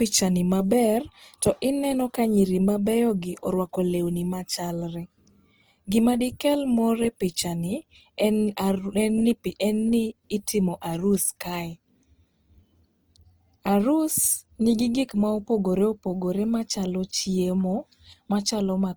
pichani maber, to ineno ka nyiri mabeyogi orwako lewni machalre. Gima dikelo mor e pichani en itimo arus kae. Arus nigi gik mopogore opogore machalo chiemo, machalo math